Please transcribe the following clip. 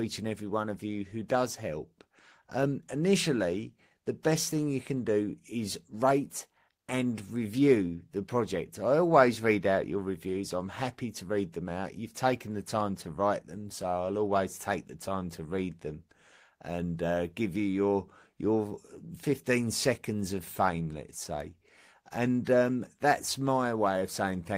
each and every one of you who does help. Um, initially, the best thing you can do is rate and review the project. I always read out your reviews. I'm happy to read them out. You've taken the time to write them, so I'll always take the time to read them and uh, give you your your 15 seconds of fame, let's say. And um, that's my way of saying